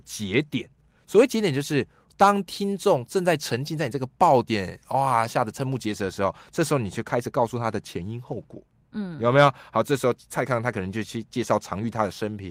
节点，所谓节点就是当听众正在沉浸在你这个爆点，哇，吓得瞠目结舌的时候，这时候你却开始告诉他的前因后果。嗯，有没有？好，这时候蔡康他可能就去介绍常玉他的生平